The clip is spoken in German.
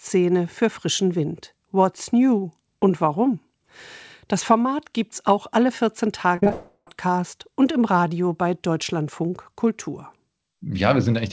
für frischen Wind. What's new und warum? Das Format gibt's auch alle 14 Tage Podcast und im Radio bei Deutschlandfunk Kultur. Ja, wir sind eigentlich